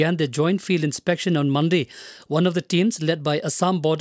their joint field inspection on Monday. One of the teams, led by Assam Border